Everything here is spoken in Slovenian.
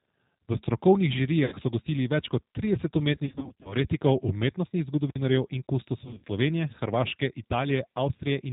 V strokovnih žirijah so gostili več kot trideset umetnikov, teoretikov, umetnostnih zgodovinarjev in kustosov iz Slovenije, Hrvaške, Italije, Avstrije